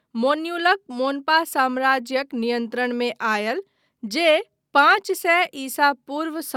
मोन्यूलक मोन्पा साम्राज्यक नियन्त्रणमे आयल, जे पाँच सए ईसा पूर्वसँ